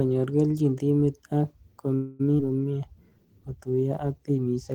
kelchin timit ak komii komyee kotuiyo ak timishek